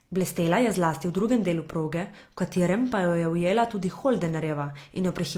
Blestela je zlasti v drugem delu proge, v katerem pa jo je ujela tudi Holdenerjeva in jo